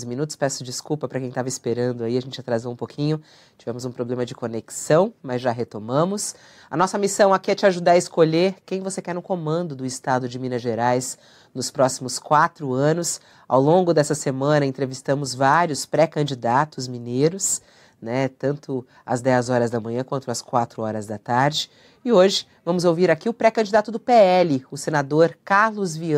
minutos. Peço desculpa para quem estava esperando aí, a gente atrasou um pouquinho. Tivemos um problema de conexão, mas já retomamos. A nossa missão aqui é te ajudar a escolher quem você quer no comando do estado de Minas Gerais nos próximos quatro anos. Ao longo dessa semana, entrevistamos vários pré-candidatos mineiros né, tanto às 10 horas da manhã quanto às 4 horas da tarde. E hoje vamos ouvir aqui o pré-candidato do PL, o senador Carlos